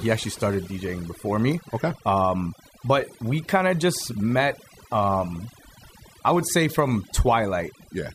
he actually started DJing before me. Okay. Um, but we kind of just met. Um, I would say from Twilight. Yeah.